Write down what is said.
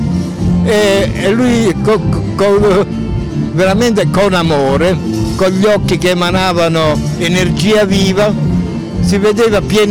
e, e lui co, co, veramente con amore, con gli occhi che emanavano energia viva, si vedeva pieno